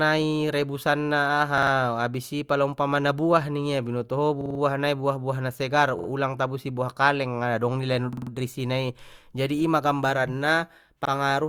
nai rebusanna aha habis i pala umpamana buah ningia binotoho buah nai buah buah na segar ulang tabusi buah kaleng nga dong nilai nutrisina i jadi ima gambaran na pangaruh